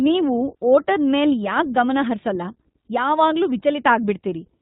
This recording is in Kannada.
ನೀವು ಓಟದ್ ಮೇಲೆ ಯಾಕ್ ಗಮನ ಹರ್ಸಲ್ಲ? ಯಾವಾಗ್ಲೂ ವಿಚಲಿತ ಆಗ್ಬಿಡ್ತೀರಿ.